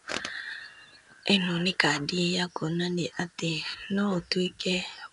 Ĩno nĩ kandi ya kuonania atĩ no ũtuĩke